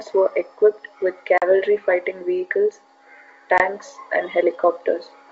were equipped with Cavalry Fighting Vehicles, tanks and helicopters.